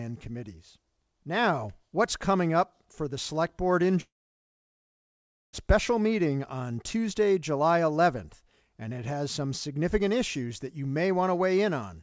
and committees. Now, what's coming up for the Select Board in special meeting on Tuesday, July 11th, and it has some significant issues that you may want to weigh in on.